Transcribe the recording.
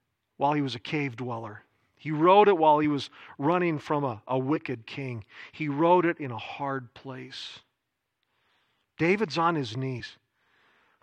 while he was a cave dweller. He wrote it while he was running from a, a wicked king. He wrote it in a hard place. David's on his knees.